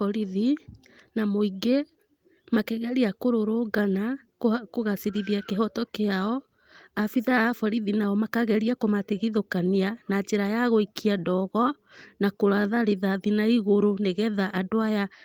borithi, na mũingĩ, makĩgeria kũrũrũngana kũgacĩrithia kĩhoto kĩao, abithaa a borithi nao makageria kũmatigithũkania na njĩra ya gũikia ndogo, na kũratha rithathi na igũrũ nĩgetha andũ aya